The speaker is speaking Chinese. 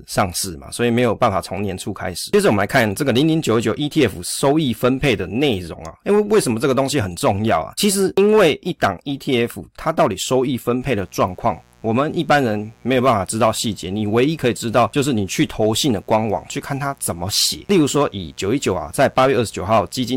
上市嘛，所以没有办法从年初开始。接着我们来看这个零零九九 ETF 收益分配的内容啊，因为为什么这个东西很重要啊？其实因为一档 ETF 它到底收益分配的状况。我们一般人没有办法知道细节，你唯一可以知道就是你去投信的官网去看它怎么写。例如说以九一九啊，在八月二十九号基金